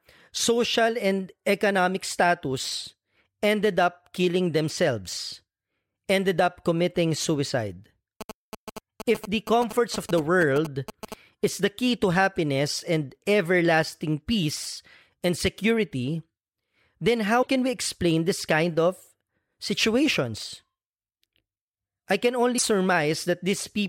social and economic status, ended up killing themselves, ended up committing suicide. If the comforts of the world is the key to happiness and everlasting peace and security, then how can we explain this kind of situations? I can only surmise that these